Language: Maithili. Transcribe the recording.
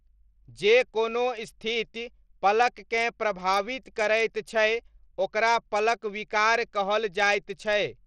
जे कोनो स्थिति पलककेँ प्रभावित करैत छै ओकरा पलक विकार कहल जाइत छै।